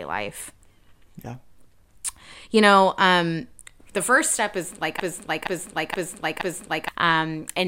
life yeah you know, um, the first step is like Um,